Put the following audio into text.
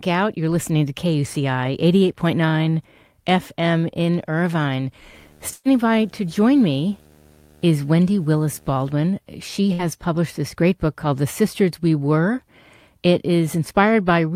Out. You're listening to KUCI 88.9 FM in Irvine. Standing by to join me is Wendy Willis Baldwin. She has published this great book called The Sisters We Were. It is inspired by